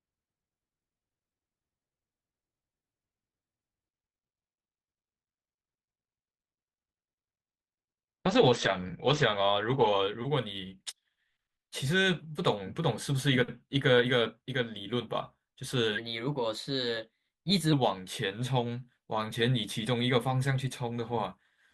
但是我想，我想啊、如果如果你其实不懂不懂是不是一个一个一个一个理论吧？就是你如果是一直往前冲，往前你其中一个方向去冲的话，